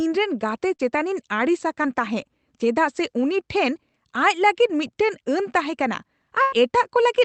ᱤᱧᱨᱮᱱ ᱜᱟᱛᱮ ᱪᱮᱛᱟᱱᱤᱧ ᱟᱹᱲᱤᱥ ᱟᱠᱟᱱ ᱛᱟᱦᱮᱸᱜ ᱪᱮᱫᱟᱜ ᱥᱮ ᱩᱱᱤ ᱴᱷᱮᱱ ᱟᱡᱽ ᱞᱟᱹᱜᱤᱫ ᱢᱤᱫᱴᱟᱝ ᱟᱹᱱ ᱛᱟᱦᱮᱸᱠᱟᱱᱟ ᱟᱨ ᱮᱴᱟᱜ ᱠᱚ ᱞᱟᱹᱜᱤᱫ